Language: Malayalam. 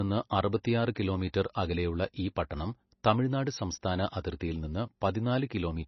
നിന്ന് അറുപത്തിയാറ് കിലോമീറ്റർ അകലെയുള്ള ഈ പട്ടണം തമിഴ്നാട് സംസ്ഥാന അതിർത്തിയിൽ നിന്ന് പതിനാല് കിലോമീറ്റർ